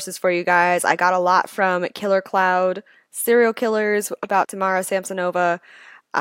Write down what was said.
for you guys. I got a lot from Killer Cloud, Serial Killers about Tamara Samsonova.